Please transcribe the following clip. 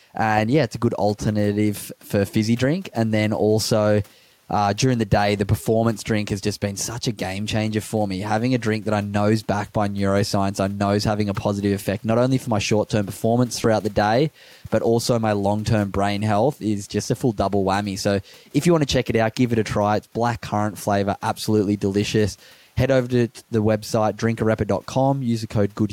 And yeah, it's a good alternative for fizzy drink. And then also uh, during the day, the performance drink has just been such a game changer for me. Having a drink that I know is backed by neuroscience, I know is having a positive effect, not only for my short term performance throughout the day, but also my long term brain health is just a full double whammy. So if you want to check it out, give it a try. It's blackcurrant flavor, absolutely delicious. Head over to the website drinkarepa.com, use the code